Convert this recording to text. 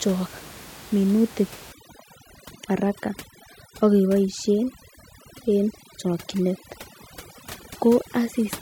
kochok minutik haraka ak keboishen en chokinet. Ko asista